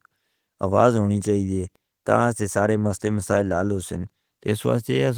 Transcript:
آواز ہونی چاہیے تاں سے سارے مسئلے مسائل حل ہو سن۔ اس واسطے اسی